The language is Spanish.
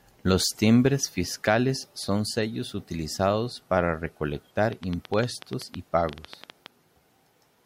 Los timbres fiscales son sellos utilizados para recolectar impuestos y pagos.